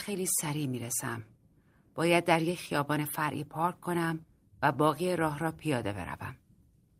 خیلی سریع می رسم. باید در یک خیابان فرعی پارک کنم و باقی راه را پیاده بروم.